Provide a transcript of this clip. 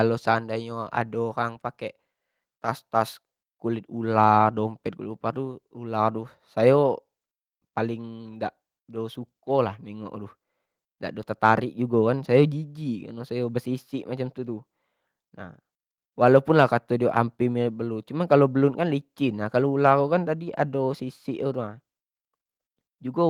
kalo seandai nyo ado orang pake tas-tas kulit ular, dompet ular tu, aduh sayo paling dak ado suko lah nengok tu dak ado tertarik jugo kan, sayo jijik, kareno ayo besisik macam tu, nah walaupun kalo kato diok hamper mirip belut, cuman kalo belut kan licin, kalo ular ini ado sisik ko macam ko ha, jugo